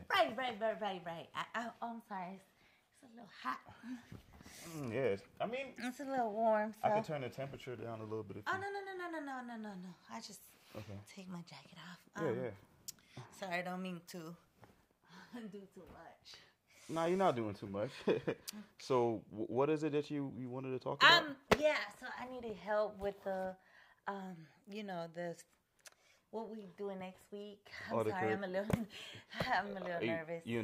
Right, right, right, right, right. I, I, oh, oh, I'm sorry. It's, a little hot. Mm, yes. I mean. It's a little warm. So. I could turn the temperature down a little bit. If oh you... no no no no no no no no! I just okay. take my jacket off. Um, yeah yeah. Sorry, I don't mean to do too much. No, nah, you're not doing too much. so, what is it that you, you wanted to talk about? Um, yeah. So I needed help with the, um, you know, the what we doing next week. I'm oh, sorry, I'm a little, I'm a little uh, nervous. You, are